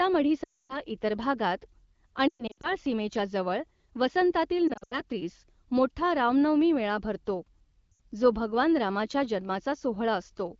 सीतामढीसारख्या इतर भागांत आणि नेपाळ सीमेच्या जवळ, वसंतातील नवरात्रीस मोठा रामनवमी मेळा भरतो, जो भगवान रामाच्या जन्माचा सोहळा असतो.